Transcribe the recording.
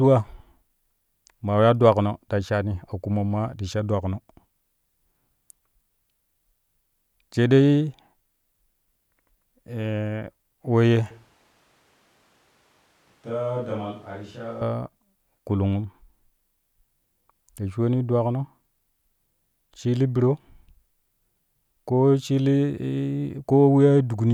akumom maa ti sha dovakuno sai dai weyye ta damal a ti shaa kulungum ta shoni dwakuno, shili biro koo shili ko weyai dukni